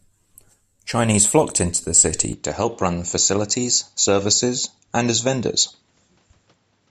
Chinese flocked into the city to help run facilities, services and as vendors.